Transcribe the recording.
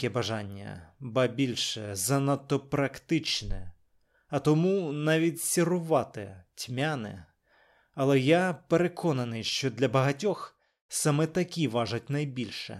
бажання, ба більше занадто практичне, а тому навіть сірувате, тьмяне. Але я переконаний, що для багатьох саме такі важать найбільше